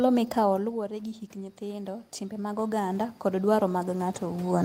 mikawo luwore gi hik nyithindo, timbe mag oganda, kod dwaro mag ng'ato owuon.